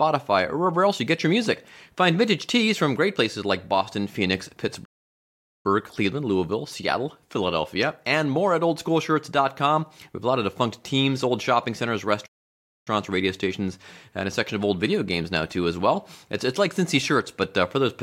Spotify, or wherever else you get your music. Find vintage tees from great places like Boston, Phoenix, Pittsburgh, Cleveland, Louisville, Seattle, Philadelphia, and more at oldschoolshirts.com. We have a lot of defunct teams, old shopping centers, restaurants, radio stations, and a section of old video games now, too, as well. It's, it's like Cincy Shirts, but uh, for those